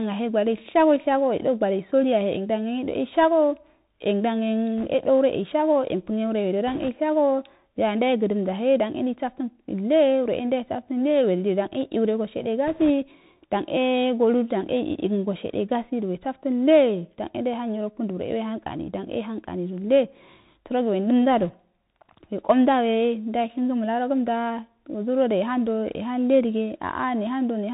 yehe gwale shaso wedo gwale saoli shage yahe dan e do the enshaso yenkun yen wedodon eshso biya ndawe gədəmdahe dan e ndei saftənve wre e ndonwe softən he wre njegda he e evergo shadegasi don e galə done egəngo shade gasidu we saftə nile dane ndew han nyirokundo dari e wehanunkani danel hanlkanidolle sarogi we ndəmdadu ndawe konda we ndawel hungo məlargo mda uguro ndaule handa wehanlle dige a a nehando